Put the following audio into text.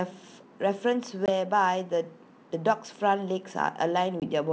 have reference whereby the the dog's front legs are aligned with your